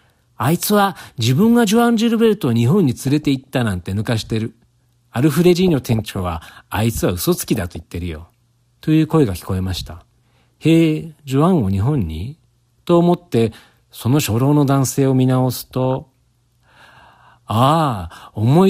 「あいつは自分がジョアン・ジルベルトを日本に連れて行ったなんて抜かしてる」「アルフレジーニョ店長はあいつは嘘つきだと言ってるよ」という声が聞こえました「へえジョアンを日本に?」と思ってその初老の男性を見直すと「ああ思い